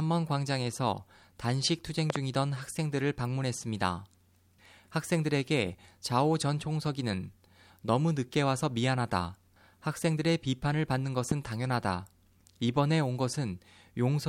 테난먼 광장에서 단식 투쟁 중이던 학생들을 방문했습니다. 학생들에게 자오 전 총서기는 너무 늦게 와서 미안하다. 학생들의 비판을 받는 것은 당연하다. 이번에 온 것은 용서를